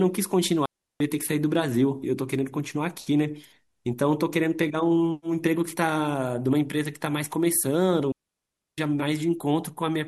não quis continuar, ia ter que sair do Brasil. Eu tô querendo continuar aqui, né? Então, eu tô querendo pegar um, um emprego que tá, de uma empresa que tá mais começando, uma seja mais de encontro com a minha